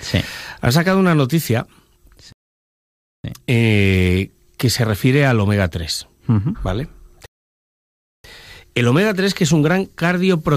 sí. han sacado una noticia eh, que se refiere al omega 3, ¿vale? El omega 3 que es un gran cardioprotector,